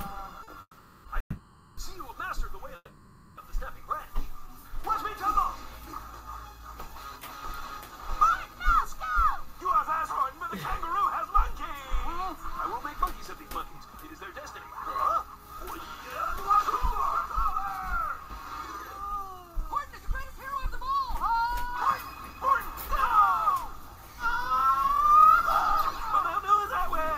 of these monkeys. It is their destiny. Huh? Horton is the greatest hero of them all! Horton! Horton! Oh, Mount is that